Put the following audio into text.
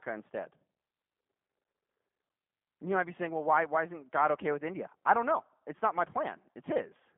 instead. And you might be saying, well, why, why isn't God okay with India? I don't know. It's not my plan, it's His.